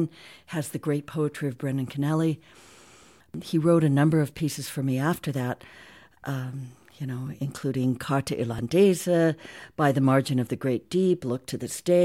has the great poetry of Brendan Kennelly. He wrote a number of pieces for me after that, um, you know, including Carta Irlandesa, By the Margin of the Great Deep, Look to This Day,